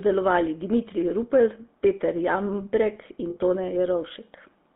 sodelovali Dimitrij Rupel, Peter Jambrek in Tone Jerovšek.